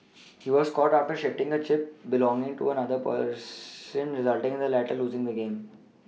he was caught after shifting a chip belonging to another patron resulting in the latter losing the game